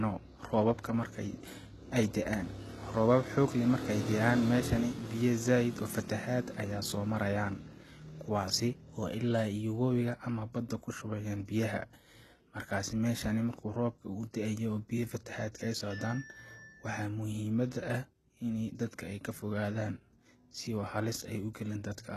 roobabka marki ay daan ,roobab xoog leh marki ay jiraan meeshani biya zaaid oo fatahaad ayaa soo marayaan ,kuwaasi oo ilaa iyo wabiga ama badda ku shubayaan biyaha ,markaasi meeshani markuu roobka uu daayo ,biya fatahaadka ay socdaan ,waxaa muhimadda ah ini dadka ka fogadaan si oo halis ay u galin